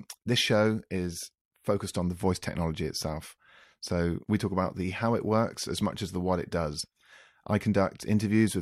this show is focused on the voice technology itself. So we talk about the how it works as much as the what it does. I conduct interviews with